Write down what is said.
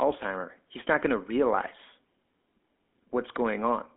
Alzheimer. He's not going to realize what's going on.